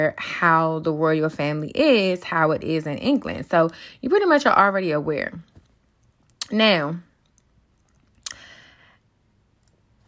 how the royal family is, how it is in England. So you pretty much are already aware. Now,